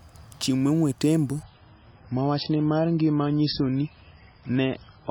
Chimwemwe Tembo, ma wachne mar ngima nyiso ni ne